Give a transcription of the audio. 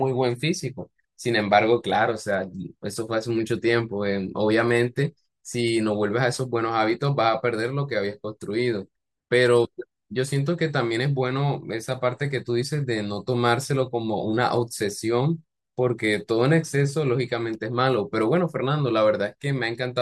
muy buen físico. Sin embargo, claro, o sea, eso fue hace mucho tiempo, eh, obviamente, si no vuelves a esos buenos hábitos, vas a perder lo que habías construido. Yo siento que también es bueno esa parte que tú dices de no tomárselo como una obsesión, porque todo en exceso lógicamente es malo. Pero bueno, Fernando, la verdad es que me ha encantado